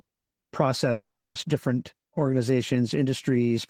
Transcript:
process different organizations, industries,